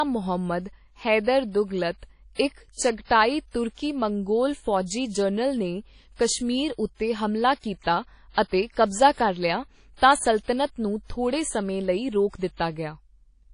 Muhammad Haidar Dughlat, ਇੱਕ Chagatai ਤੁਰਕੀ Mongol ਫੌਜੀ ਜਨਰਲ ਨੇ ਕਸ਼ਮੀਰ ਉੱਤੇ ਹਮਲਾ ਕੀਤਾ ਅਤੇ ਕਬਜ਼ਾ ਕਰ ਲਿਆ, ਤਾਂ ਸਲਤਨਤ ਨੂੰ ਥੋੜ੍ਹੇ ਸਮੇਂ ਲਈ ਰੋਕ ਦਿੱਤਾ ਗਿਆ।